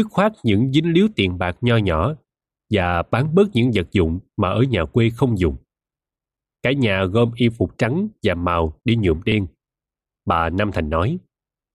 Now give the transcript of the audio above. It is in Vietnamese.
khoát những dính líu tiền bạc nho nhỏ và bán bớt những vật dụng mà ở nhà quê không dùng. Cả nhà gom y phục trắng và màu đi nhuộm đen. Bà Nam Thành nói,